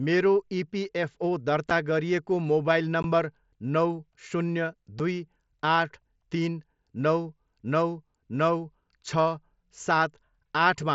मेरो इपिएफओ दर्ता गरिएको मोबाइल नम्बर नौ, शून्य, दुई, आठ, तिन, नौ, नौ, नौ, छ, सात, आठमा